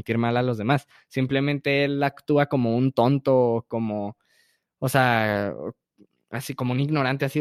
sentir mal a los demás, simplemente él actúa como un tonto, como, o sea, así como un ignorante así,